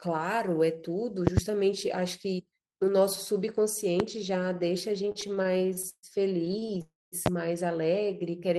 claro, é tudo. Justamente, acho que o nosso subconsciente já deixa a gente mais feliz, mais alegre, querendo